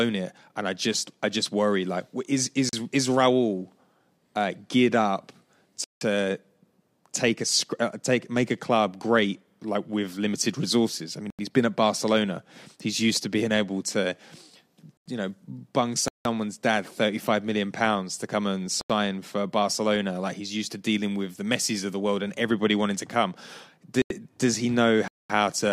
it. And I just, I just worry like is is is Raul uh, geared up to take a uh, take make a club great like with limited resources. I mean, he's been at Barcelona. He's used to being able to, you know, bung someone's dad thirty-five million pounds to come and sign for Barcelona. Like he's used to dealing with the messes of the world and everybody wanting to come. D- does he know how